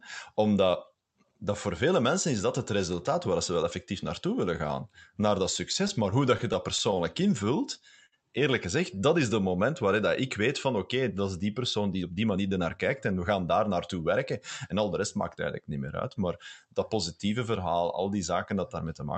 Omdat dat voor vele mensen is dat het resultaat waar ze wel effectief naartoe willen gaan. Naar dat succes. Maar hoe dat je dat persoonlijk invult, eerlijk gezegd, dat is de moment waarin dat ik weet van oké, dat is die persoon die op die manier ernaar kijkt en we gaan daar naartoe werken. En al de rest maakt eigenlijk niet meer uit. Maar dat positieve verhaal, al die zaken dat daarmee te maken